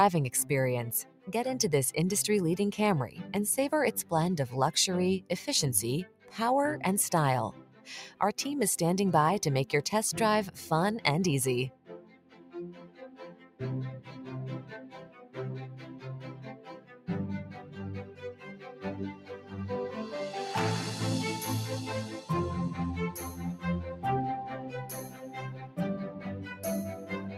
driving experience. Get into this industry-leading Camry and savor its blend of luxury, efficiency, power, and style. Our team is standing by to make your test drive fun and easy.